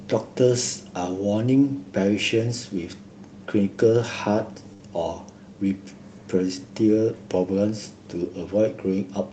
doctors are warning patients with chronic heart or respiratory problems to avoid going